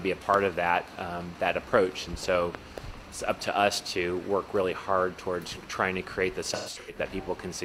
be a part of that, um, that approach. And so it's up to us to work really hard towards trying to create the substrate that people can